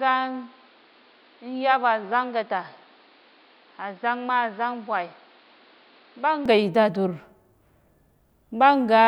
ga n yáp azáng ka̱ ta, azáng má azáng bwai. M ɓa n ga ìdadur m ɓa n ga